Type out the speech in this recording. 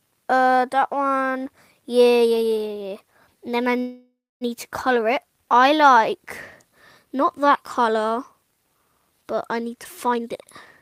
uh, that one, yeah, yeah, yeah, yeah. And then I need to colour it. I like, not that colour, but I need to find it.